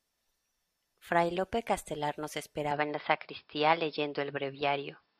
fray Lope Castelar nos esperaba en la sacristía leyendo el breviario.